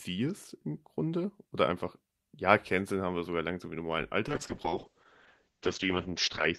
zensierst im Grunde oder einfach, ja, Canceln haben wir sogar langsam im normalen Alltagsgebrauch, dass du jemanden streichst